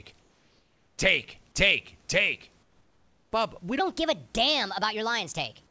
Take, take, take. Bob, we don't give a damn about your Lions take